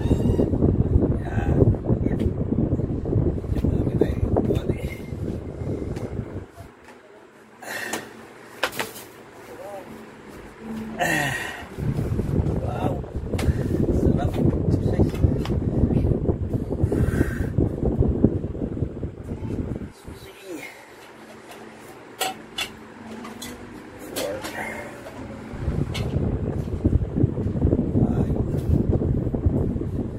Uh.